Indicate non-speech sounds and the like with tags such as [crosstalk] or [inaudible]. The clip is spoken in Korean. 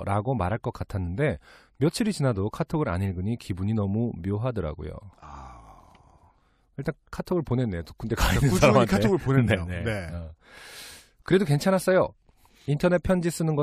라고 말할 것 같았는데 며칠이 지나도 카톡을 안 읽으니 기분이 너무 묘하더라고요. 아... 일단 카톡을 보냈네요. 근데 가있는 네, 사람한테. 카톡을 보냈네요. [laughs] 네, 네. 네. 어. 그래도 괜찮았어요. 인터넷 편지 쓰는